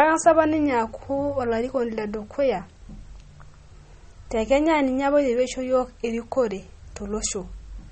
etang'asa apa ninye aku olarikoni le kenya ninye apa oiterua aisho iyiok erikore tolosho